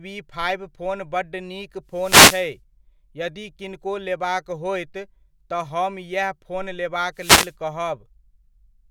V five phone बड्ड नीक phone छै, यदि किनको लेबाक होयत, तऽ हम येह फोन लेबाक लेल कहब।